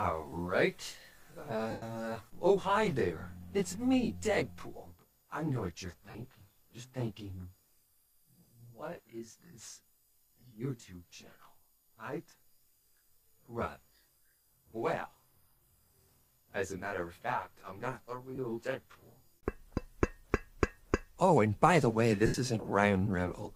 Alright. Uh, oh, hi there. It's me, Deadpool. I know what you're thinking. Just thinking, what is this YouTube channel, right? Right. Well, as a matter of fact, I'm not a real Deadpool. Oh, and by the way, this isn't Ryan Reynolds.